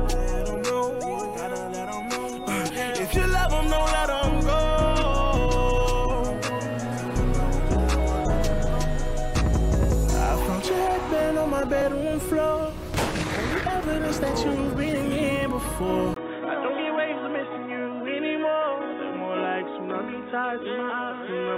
if you love him, don't let him go. I found your headband on my bedroom floor. evidence that you've been here before? I don't get waves of missing you anymore. more like tsunami tides in my eyes. Remember